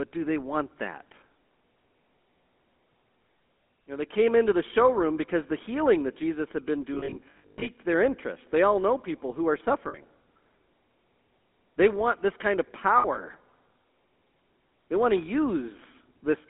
But do they want that? You know, they came into the showroom because the healing that Jesus had been doing piqued their interest. They all know people who are suffering. They want this kind of power. They want to use this